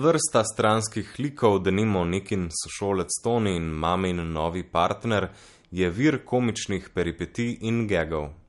Vrsta stranskih likov, denimo Nikin sošolec Toni in mamin novi partner, je vir komičnih peripetij in gegov.